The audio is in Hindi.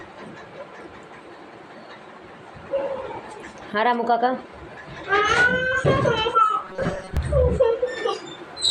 हाँ रामू काका ये